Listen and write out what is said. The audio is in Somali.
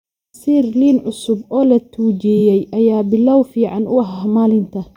Casiir liin cusub oo la tuujiyey ayaa bilow fiican u ah maalinta.